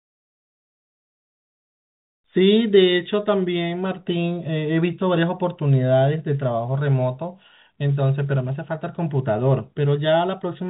Sí, de hecho también, Martín, eh, he visto varias oportunidades de trabajo remoto, entonces, pero me hace falta el computador. Pero ya la próxima